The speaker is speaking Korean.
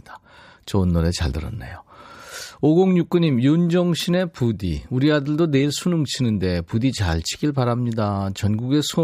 좋은 노래 잘 들었네요. 5069님, 윤정신의 부디. 우리 아들도 내일 수능 치는데 부디 잘 치길 바랍니다. 전국의